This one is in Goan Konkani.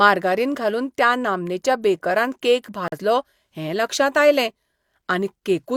मारगारीन घालून त्या नामनेच्या बेकरान केक भाजलो हें लक्षांत आयलें, आनी केकूच